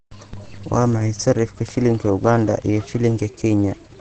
waa maxay sarifka shilinka uganda iyo shilinka kenya